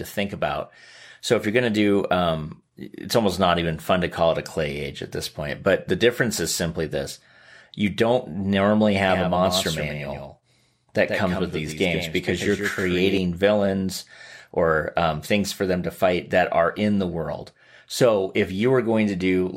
to think about. So if you're going to do, um, it's almost not even fun to call it a clay age at this point. But the difference is simply this: you don't normally have a monster manual that comes with these games because you're creating villains or um, things for them to fight that are in the world. So if you were going to do,